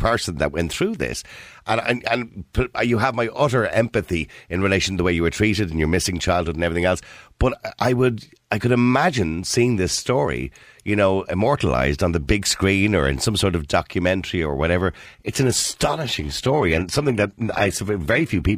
person that went through this. And, and, and you have my utter empathy in relation to the way you were treated and your missing childhood and everything else. But I would, I could imagine seeing this story, you know, immortalized on the big screen or in some sort of documentary or whatever. It's an astonishing story and something that I, very few people